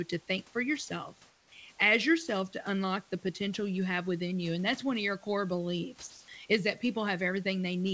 to think for yourself as yourself to unlock the potential you have within you. And that's one of your core beliefs is that people have everything they